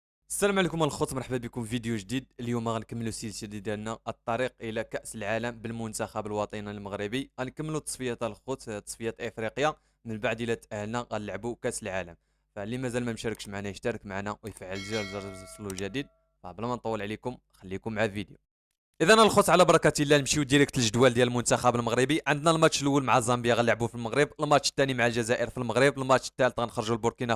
السلام عليكم الخوت مرحبا بكم في فيديو جديد اليوم غنكملوا السلسله ديالنا الطريق الى كاس العالم بالمنتخب الوطني المغربي غنكملوا التصفيات الخوت تصفيات افريقيا من بعد الى تاهلنا غنلعبوا كاس العالم فاللي مازال ما مشاركش معنا يشترك معنا ويفعل زر جرس الجديد فبلا ما نطول عليكم خليكم مع الفيديو اذا الخوت على بركه الله نمشيو ديريكت للجدول ديال المنتخب المغربي عندنا الماتش الاول مع زامبيا غنلعبوا في المغرب الماتش الثاني مع الجزائر في المغرب الماتش الثالث غنخرجوا لبوركينا